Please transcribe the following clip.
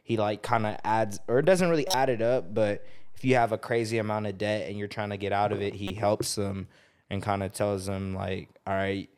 he like kind of adds or doesn't really add it up but if you have a crazy amount of debt and you're trying to get out of it he helps them and kind of tells them like all right